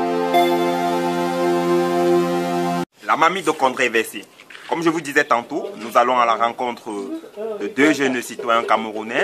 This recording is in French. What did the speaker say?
La mamie de Condré Comme je vous disais tantôt, nous allons à la rencontre de deux jeunes citoyens camerounais